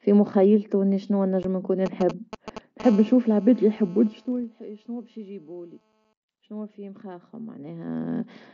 في مخيلتو نجم نكون ذهب، نحب نشوف العباد لي يحبوني شنوا شنوا باش يجيبو لي؟ شنوا في مخاخهم معناها